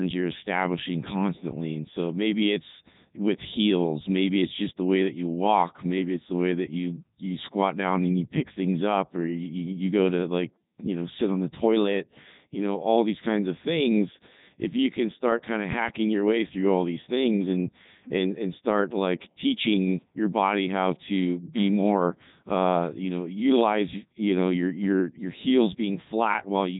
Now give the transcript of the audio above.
you're establishing constantly. And so maybe it's with heels, maybe it's just the way that you walk, maybe it's the way that you you squat down and you pick things up, or you, you go to like you know sit on the toilet you know, all these kinds of things. If you can start kind of hacking your way through all these things and and and start like teaching your body how to be more, uh, you know, utilize you know your your your heels being flat while you